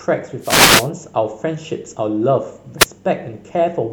cracks with our bonds our friendships our love respect and care for